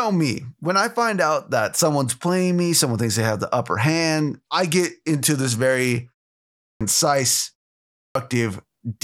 know me. When I find out that someone's playing me, someone thinks they have the upper hand, I get into this very concise, constructive